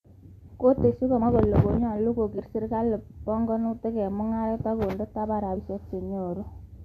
Kiteschi komwa Kanyalu kole kogere panganutil serkalit eng mungaret, kende tapan rabisirk ak chenyoru.